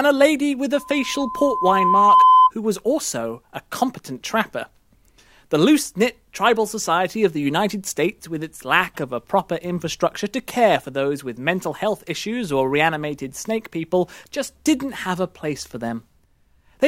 a lady with a facial port wine mark who was also a competent trapper. The loose knit tribal society of the United States, with its lack of a proper infrastructure to care for those with mental health issues or reanimated snake people, just didn't have a place for them. They